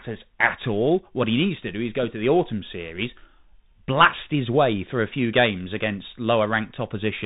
matters at all. What he needs to do is go to the autumn series, blast his way through a few games against lower ranked opposition